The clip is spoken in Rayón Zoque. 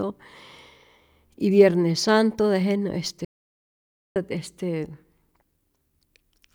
y viernes santo, tejenä este este